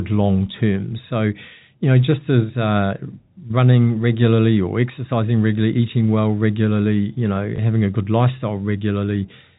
long term. So, you know, just as uh, running regularly or exercising regularly, eating well regularly, you know, having a good lifestyle regularly,